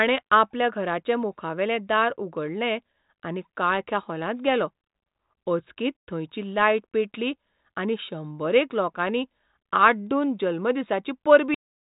ताणें आपल्या घराचें मुखावेलें दार उगडलें आनी काळख्या हॉलांत गेलो, अचकीत थंयची लायट पेटली आनी शंबरेक लोकांनी आड्डून जल्मदिसाचीं परबीं